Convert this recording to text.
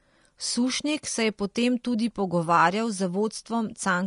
Sušnik se je potem tudi pogovarjal z vodstvom